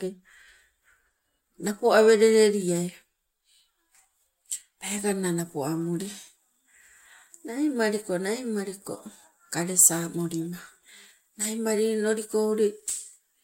napo aweleleliai peekanna napo amuli, naimaliko, naimaliko kalesamolima. Naimalili noliko ule